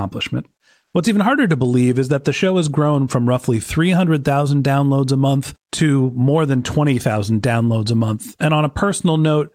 accomplishment. What's even harder to believe is that the show has grown from roughly 300,000 downloads a month to more than 20,000 downloads a month. And on a personal note,